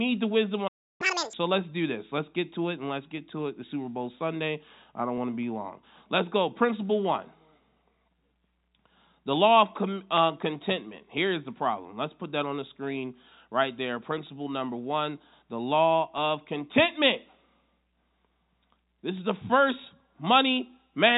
need the wisdom on how to manage. So let's do this. Let's get to it and let's get to it the Super Bowl Sunday. I don't want to be long. Let's go. Principle one the law of com- uh, contentment. Here is the problem. Let's put that on the screen right there. Principle number one the law of contentment. This is the first money